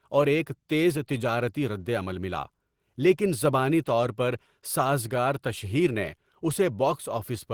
اور ایک تیز تجارتی ردعمل ملا، لیکن زبانی طور پر سازگار تشہیر نے اسے باکس آفس